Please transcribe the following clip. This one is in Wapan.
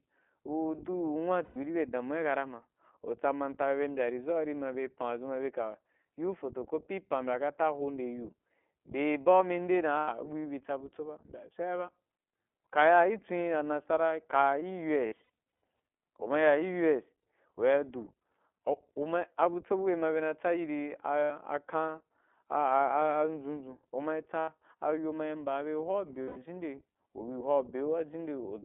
u du u nwadi’u gi be damuudi ma kata, u tsa manta’i ma bye mbya result wari ma bye pan wa dʒun ma bye ri’u tsa photocopy ma pam bya kata ma ho nde yi’u bye ri bau mí nde dan a’a ubi tsa butso ba mya fye ba. Ke ya ki tswin a nasara, ka ki us, u ma yi ya gi us u ri ya du, a butso bube ma bye na yi tsa a yiri a kan a a a dʒun dʒun, u ma tsa, a yo ma mba bye rí hwa’u abe jinde, u mahwa be wa jinde hdu.